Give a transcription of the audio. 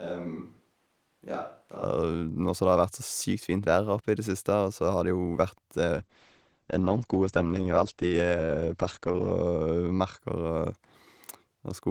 Ja, nå som det har vært så sykt fint vær her oppe i det siste, og så har det jo vært enormt god stemning overalt i parker og marker og og